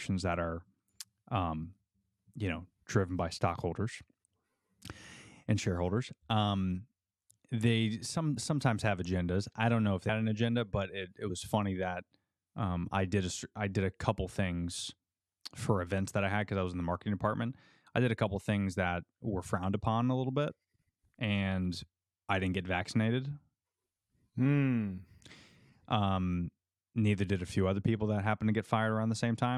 that are, um, you know, driven by stockholders and shareholders, um, they some sometimes have agendas. I don't know if they had an agenda, but it, it was funny that um, I did a, I did a couple things for events that I had because I was in the marketing department. I did a couple things that were frowned upon a little bit, and I didn't get vaccinated. Hmm. Um, neither did a few other people that happened to get fired around the same time.